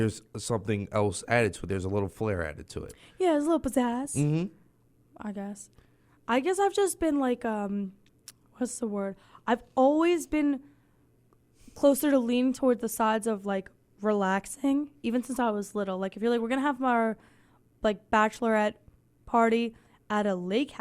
there's something else added to it. There's a little flair added to it. Yeah, there's a little pizzazz. Mm-hmm. I guess. I guess I've just been like, um, what's the word? I've always been closer to lean toward the sides of like relaxing, even since I was little. Like if you're like, we're gonna have our like bachelorette party at a lake